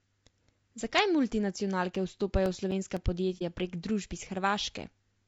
Zakaj multinacionalke vstopajo v slovenska podjetja prek družb iz Hrvaške?